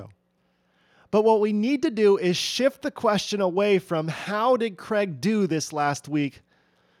But what we need to do is shift the question away from how did Craig do this last week